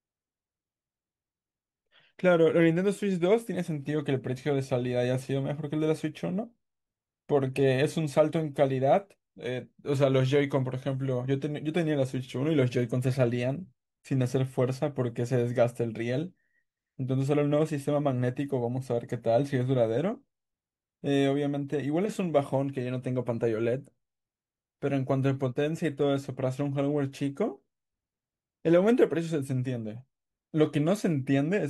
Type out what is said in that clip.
Claro, la Nintendo Switch dos tiene sentido que el precio de salida haya sido mejor que el de la Switch 1. porque es un salto en calidad. eh, o sea, los Joy-Con, por ejemplo, yo, ten- yo tenía la Switch uno y los Joy-Con se salían sin hacer fuerza porque se desgasta el riel. Entonces, ahora el nuevo sistema magnético, vamos a ver qué tal, si es duradero. Eh, obviamente, igual es un bajón que yo no tengo pantalla OLED, pero en cuanto a potencia y todo eso, para hacer un hardware chico, el aumento de precios se se entiende. Lo que no se entiende es